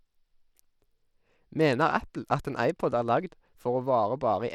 - Mener Apple at en iPod er lagd for å vare bare i